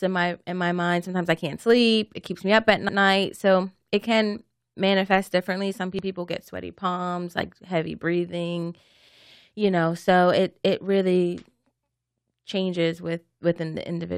in my in my mind. Sometimes I can't sleep. It keeps me up at night. So it can manifest differently. Some people get sweaty palms, like heavy breathing, you know, so it it really changes with within the